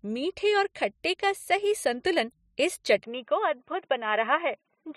मीठे और खट्टे का सही संतुलन इस चटनी को अद्भुत बना रहा है